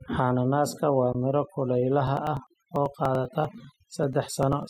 Cananaaska waa miro kulaylaha ah oo qaadata saddex sano